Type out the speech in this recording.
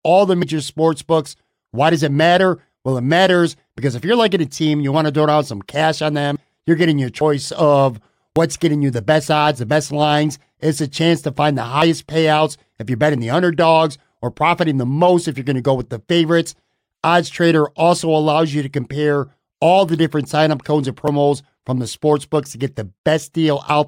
all the major sports books. Why does it matter? Well, it matters because if you're liking a team, you want to throw down some cash on them, you're getting your choice of what's getting you the best odds, the best lines. It's a chance to find the highest payouts if you're betting the underdogs or profiting the most if you're going to go with the favorites. Odds Trader also allows you to compare all the different sign-up codes and promos from the sports books to get the best deal out